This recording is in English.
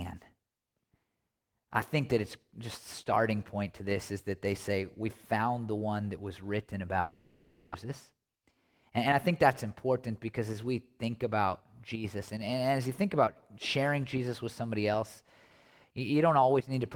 I think that it's just starting point to this is that they say, We found the one that was written about Moses. And, and I think that's important because as we think about Jesus and, and as you think about sharing Jesus with somebody else, you, you don't always need to